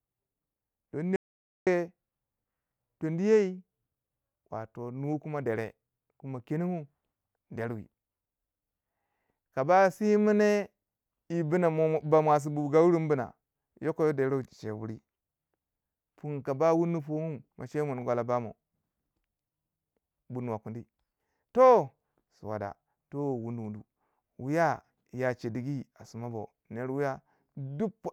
don ner kange tenui yai a toh yin nugumo bere kumo kengu nerwi ka ba si mineh yi bina ba mwausi be gaurin dina yoko yi deriu yirti chewri, pun ka ba wuni pongu mo che mun gwala bamo bu nuwa kuni, toh suwa da towi wunu wunu, wiya yi ya chedgi a sima bo nur wiya duk pu